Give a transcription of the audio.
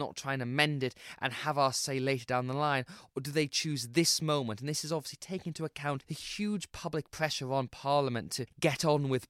not try and amend it and have our say later down the line, or do they choose this moment? And this is obviously taking into account the huge public pressure on Parliament to get on with